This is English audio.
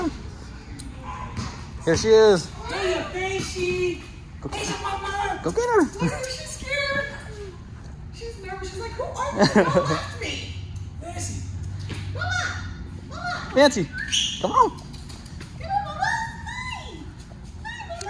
Here she is. Fancy. Go, get her. Go get her. Look, she's scared. She's nervous. She's like, who are you? me. Fancy. Mama. Mama. Fancy. Come on. Come on, Mama. Bye.